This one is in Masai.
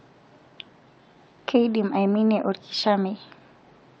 Keidim aiminie olkishamie.